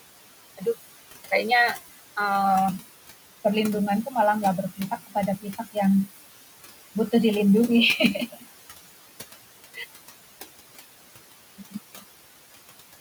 aduh, kayaknya eh, perlindungan tuh malah nggak berpihak kepada pihak yang butuh dilindungi.